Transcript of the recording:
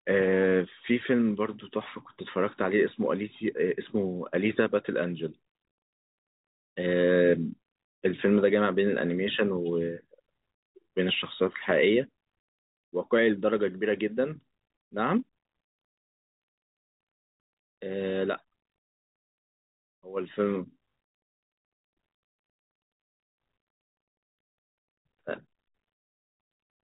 آه في فيلم برضو تحفه كنت اتفرجت عليه اسمه اليتي آه اسمه اليتا باتل انجل آه الفيلم ده جامع بين الانيميشن بين الشخصيات الحقيقية واقعي لدرجة كبيرة جدا نعم آه لا هو الفيلم لا